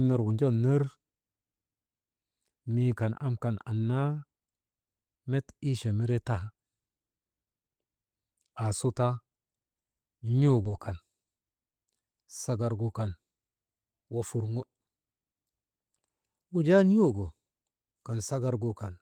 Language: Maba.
ner wojin ner mi kan am kan met iiche miretan, aasuta n̰ugu kan sagar gu kan wofurŋo, wujaa n̰ugu kan sagargu kan